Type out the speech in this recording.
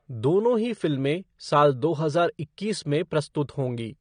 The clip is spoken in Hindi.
दोनों ही फिल्में साल दो हजार इक्कीस में प्रस्तुत होंगी।